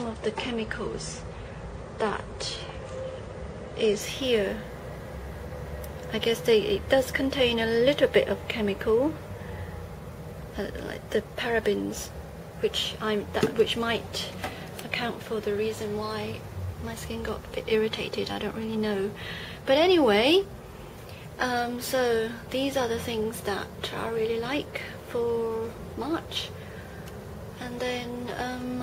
of the chemicals that is here I guess they, it does contain a little bit of chemical uh, like the parabens, which I'm that which might account for the reason why my skin got a bit irritated. I don't really know, but anyway, um, so these are the things that I really like for March, and then um,